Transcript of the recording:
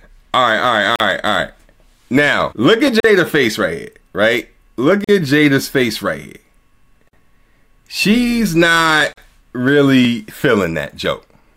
all right, all right, all right, all right. Now, look at Jada's face right here, right? Look at Jada's face right here. She's not really feeling that joke.